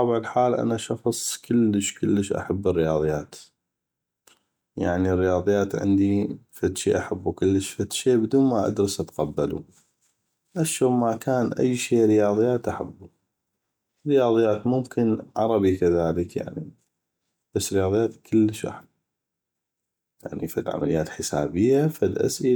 الحال أنا شخص كلش كلش احب الرياضيات يعني الرياضيات عندي فدشي احبو كلش فدشي بدون ما ادرس اتقبلو اشون ما كان أي شي رياضيات احبو رياضيات ممكن عربي كذلك بس رياضيات كلش احبه يعني فد عمليات حسابية فد اسئلة